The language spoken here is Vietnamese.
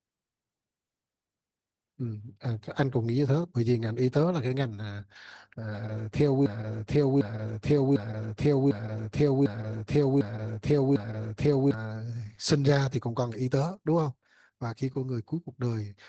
Ừ, à, anh cũng nghĩ như thế bởi vì ngành y tế là cái ngành à, À, theo quy sinh ra thì cũng cần y tế đúng không và khi con người cuối cuộc đời